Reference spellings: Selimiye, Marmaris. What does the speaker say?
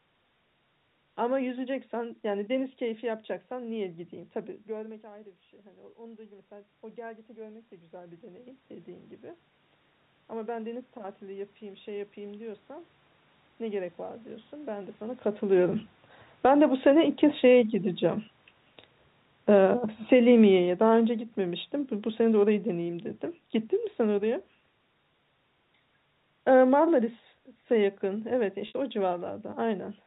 Ama yüzeceksen yani deniz keyfi yapacaksan niye gideyim? Tabii görmek ayrı bir şey. Hani o- onu da mesela o gelgiti görmek de güzel bir deneyim dediğin gibi. Ama ben deniz tatili yapayım, şey yapayım diyorsan ne gerek var diyorsun. Ben de sana katılıyorum. Ben de bu sene ilk kez şeye gideceğim. Ee, Selimiye'ye. Daha önce gitmemiştim. Bu, bu sene de orayı deneyeyim dedim. Gittin mi sen oraya? Ee, Marmaris'e yakın. Evet işte o civarlarda aynen.